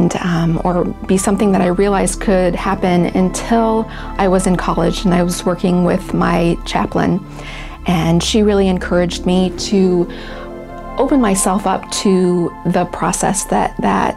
um, or be something that I realized could happen until I was in college and I was working with my chaplain. And she really encouraged me to open myself up to the process that that